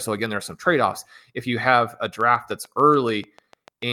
So, again, there are some trade offs. If you have a draft that's early